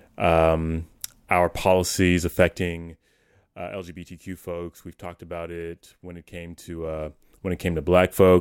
um, our policies affecting uh, LGBTQ folks. We've talked about it when it came to uh, when it came to Black folks,